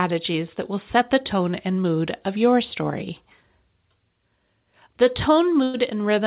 strategies that will set the tone and mood of your story. The tone, mood, and rhythm